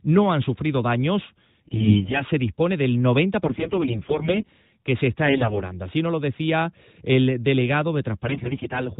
no han sufrido daños y ya se dispone del 90% del informe que se está elaborando. Así nos lo decía el delegado de Transparencia Digital,